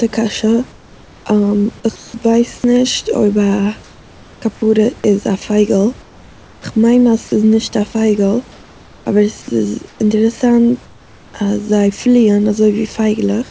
קשיא איך ווייס נישט אויב א כפרה איז א פייגל, כ'מיין אז ס'איז נישט א פייגל, אבער ס'איז אינטערעסאנט אז זיי פליען אזוי ווי פייגלעך